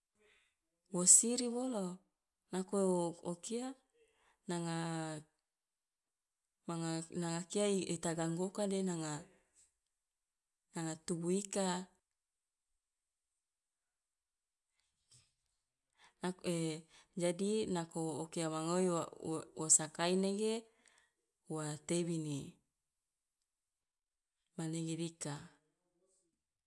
wo siri bolo, nako o kia nanga manga nanga kia i ta ganggu oka de de nanga nanga tubuh ika, nak jadi nako o kia ma ngoi wo wo wo sakai nege wa tebini, manege dika.